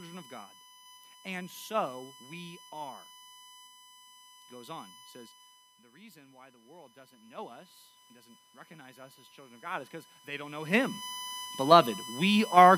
of God. And so we are. Goes on. He says, the reason why the world doesn't know us and doesn't recognize us as children of God is because they don't know Him. Beloved, we are